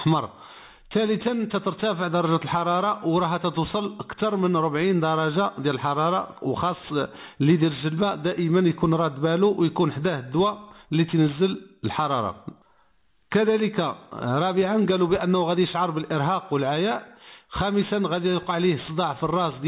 احمر ثالثا تترتفع درجة الحرارة وراها تتوصل أكثر من 40 درجة ديال الحرارة وخاص اللي يدير الجلبة دائما يكون راد بالو ويكون حداه الدواء اللي تنزل الحرارة كذلك رابعا قالوا بأنه غادي يشعر بالإرهاق والعياء خامسا غادي يوقع عليه صداع في الراس